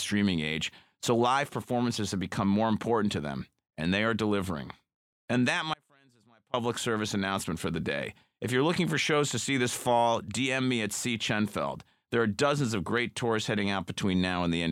streaming age, so live performances have become more important to them, and they are delivering. And that, my public service announcement for the day. If you're looking for shows to see this fall, DM me at C. Chenfeld. There are dozens of great tours heading out between now and the end